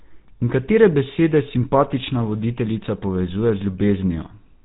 In katere besede simpatična voditeljica povezuje z ljubeznijo?